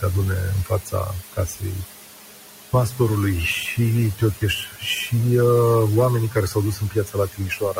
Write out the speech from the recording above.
adune în fața casei pastorului și Teocheș și uh, oamenii care s-au dus în piața la Timișoara.